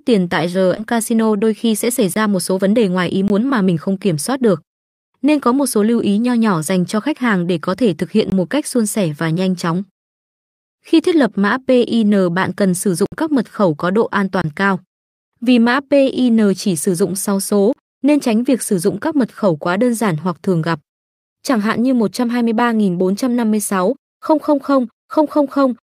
tiền tại RS8 Casino đôi khi sẽ xảy ra một số vấn đề ngoài ý muốn mà mình không kiểm soát được. Nên có một số lưu ý nho nhỏ dành cho khách hàng để có thể thực hiện một cách suôn sẻ và nhanh chóng. Khi thiết lập mã PIN bạn cần sử dụng các mật khẩu có độ an toàn cao. Vì mã PIN chỉ sử dụng 6 số nên tránh việc sử dụng các mật khẩu quá đơn giản hoặc thường gặp. Chẳng hạn như 123.456, 000, 000,